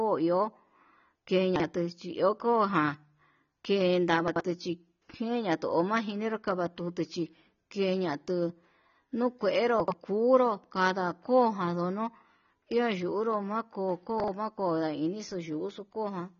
ko iho keña chi kojan ken ndavati chí keña kuu majiñenro, kavatunde chí keña'a tuu nukuenró kunro kanda koján nduno'o iha yunru ma'a kuu ko'o mako ndaiñixo yuxoo koján